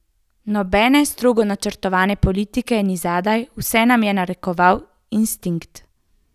Nobene strogo načrtovane politike ni zadaj, vse nam je narekoval instinkt.